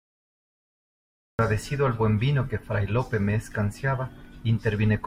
agradecido al buen vino que Fray Lope me escanciaba , intervine